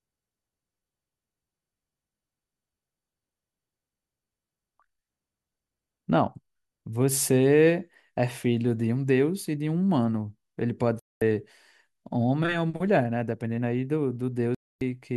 Não, você é filho de um deus e de um humano. Ele pode ser homem ou mulher, né? Dependendo aí do, do deus que,